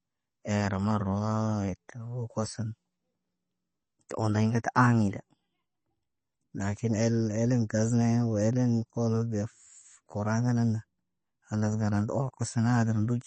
Er marawaayit wo koson. Tə ondey kə ta aanida. Lakin el, eleŋg gaz ne waydin kol bef kora naanena. Hanas garan tə oho ksnaa dər ndun ɟa.